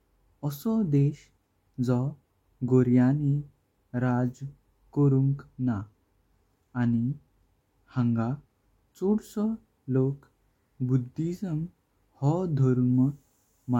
Ask देश जो गोऱयानी राज करूंक ना। आणि हांगा चौदसो लोक बुद्धिज्म हो धर्म